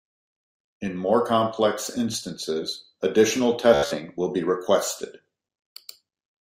In more complex instances, additional testing will be requested.